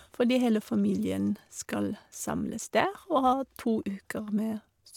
Fordi hele familien skal samles der og ha to uker med